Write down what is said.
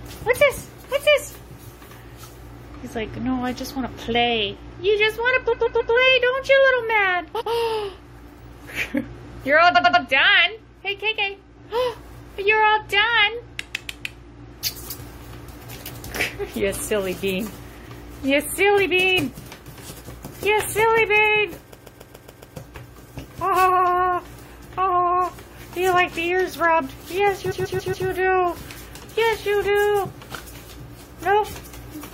What's this? What's this? He's like, no, I just want to play. You just want to play, don't you, little you're all done. Hey, KK. You're all done. you silly bean. You silly bean. You silly bean. Oh, oh. You like the ears rubbed. Yes, you do. Yes, you do. Nope.